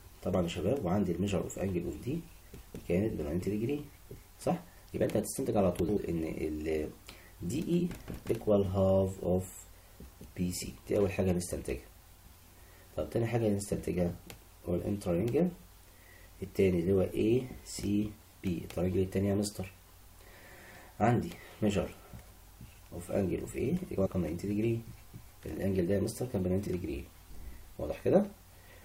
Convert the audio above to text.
طبعا يا شباب وعندي الميجر اوف انجل اوف دي كانت ب 90 ديجري صح يبقى انت هتستنتج على طول ان ال دي اي ايكوال هاف اوف بي سي دي اول حاجه هنستنتجها طب تاني حاجه هنستنتجها هو الانترينجل التاني اللي هو اي سي بي الترينجل التاني يا مستر عندي ميجر اوف انجل اوف ايه ايكوال 90 ديجري الانجل ده يا مستر كان ب 90 ديجري واضح كده